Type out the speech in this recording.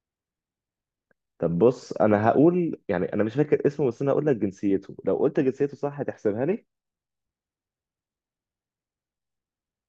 طب بص انا هقول يعني انا مش فاكر اسمه بس انا هقول لك جنسيته لو قلت جنسيته صح هتحسبها لي